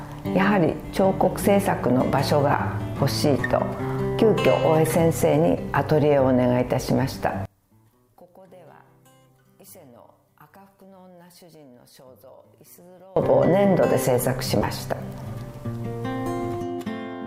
やはり彫刻制作の場所が欲しいと急遽大江先生にアトリエをお願いいたしましたここでは伊勢の赤服の女主人の肖像イスローブを粘土で制作しました